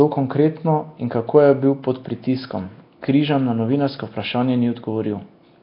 konkretno in kako je bil pod pritiskom, Križan na novinarsko vprašanje ni odgovoril.